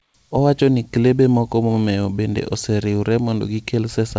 Owacho ni klebe moko momeo bende ose riwre mondo gikel Cecafa